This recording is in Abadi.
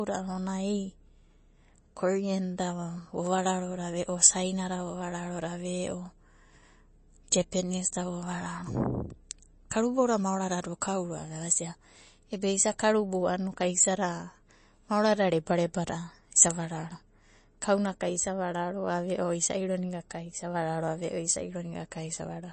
iboudadai a'ana ona ia korienda vovararoda ve'o, sainada vovararoda ve'o jepenisda vovararoda. Karubouda maoradada okauro'ava e? Vasia ebe isa karubou a'ana inokai isada maorada rebareba dada isa vararo, kauna ka isa vararoa, ve'o isa ironiga ka isa varoroa, ve'o isa ironiga ka isa vararoa.